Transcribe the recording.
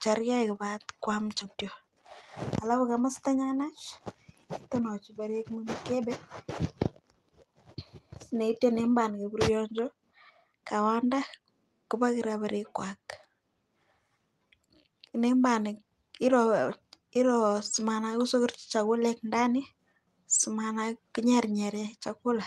pchargei kwam mutyo alafu komastanyunech temasikonyoir mkebe neitene mbar kibrionjo kawande koborikirob kwak iro simasokoronji chakulek ndani simaki nyernyere chakula.